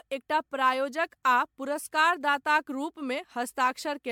एकटा प्रायोजक आ पुरस्कार दाताक रूपमे हस्ताक्षर